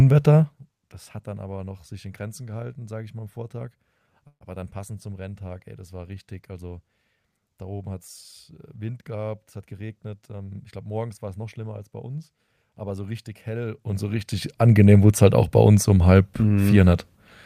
Unwetter. Das hat dann aber noch sich in Grenzen gehalten, sage ich mal, am Vortag. Aber dann passend zum Renntag, ey, das war richtig. Also da oben hat es äh, Wind gehabt, es hat geregnet. Ähm, ich glaube, morgens war es noch schlimmer als bei uns. Aber so richtig hell und so richtig angenehm wurde es halt auch bei uns um halb mhm. vier.